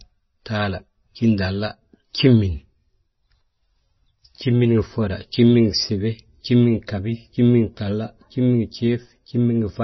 gtahal, ginjintahla gjimin, njiminsibi ngi ffoda, njiminsibi ngi gsibi, njiminsibi ngi ghabi, njiminsibi ngigtahla, njiminsibi ngi gjiif, njiminsibi ngi